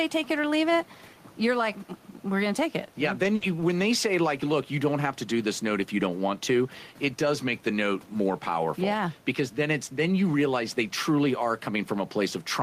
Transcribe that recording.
take it or leave it, you're like, we're going to take it. Yeah. Then you, when they say like, look, you don't have to do this note if you don't want to, it does make the note more powerful. Yeah. Because then it's then you realize they truly are coming from a place of trying